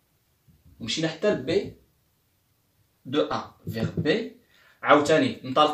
On va b de A vers B. Ensuite, on va